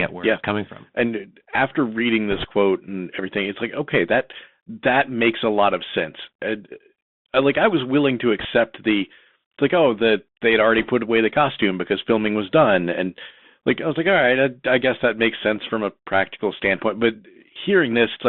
get where yeah. it's coming from. And after reading this quote and everything, it's like, okay, that that makes a lot of sense. And, uh, like I was willing to accept the it's like, oh, that they had already put away the costume because filming was done. And like I was like, all right, I, I guess that makes sense from a practical standpoint. But hearing this, it's